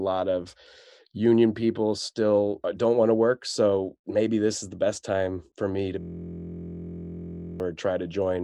lot of union people still uh, don't want to work so maybe this is the best time for me to or try to join